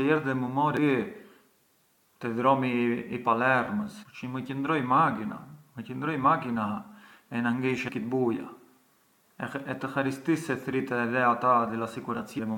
jerde e më more ti te dhromi i Palermës, përçë më qëndroi makina… më qëndroi makina e na ngë ishe kit buja, e të haristis se thërrite edhe ata di l’assicurazioni e më